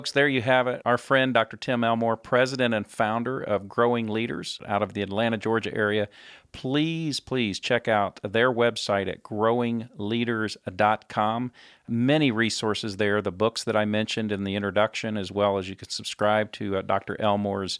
there you have it. Our friend Dr. Tim Elmore, president and founder of Growing Leaders out of the Atlanta, Georgia area. Please, please check out their website at growingleaders.com. Many resources there, the books that I mentioned in the introduction, as well as you can subscribe to uh, Dr. Elmore's